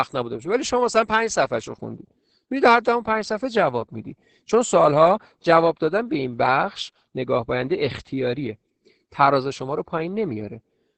نبوده باشه ولی شما مثلا پنج صفحه رو خوندید میرید هر دمون پنج صفحه جواب میدی چون سالها جواب دادن به این بخش نگاه باینده اختیاریه تراز شما رو پایین نمیاره